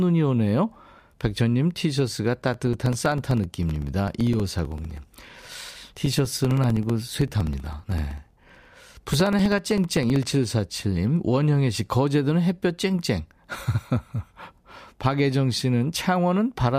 오네요. 백천님 티셔츠가 따뜻한 산타 느낌입니다. 2540님. 티셔츠는 아니고 쇠타입니다. 네. 부산은 해가 쨍쨍 1747님. 원형의씨 거제도는 햇볕 쨍쨍. 박예정 씨는 창원은 바람은